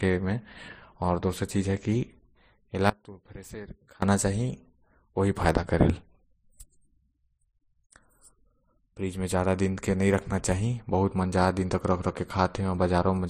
पड़े खाना के